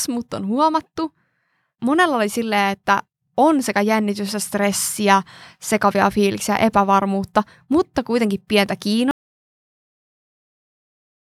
mutta on huomattu. Monella oli silleen, että on sekä jännitys ja stressiä, sekavia fiiliksiä epävarmuutta, mutta kuitenkin pientä kiinnostusta,